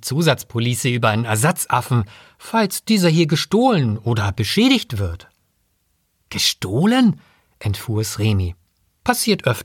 Zusatzpolice über einen Ersatzaffen, falls dieser hier gestohlen oder beschädigt wird. Gestohlen? entfuhr es Remi. Passiert öfter,